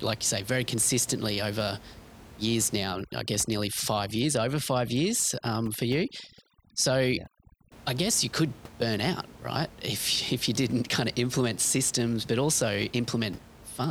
like you say very consistently over years now i guess nearly five years over five years um, for you so yeah. i guess you could burn out, right? If if you didn't kind of implement systems, but also implement fun,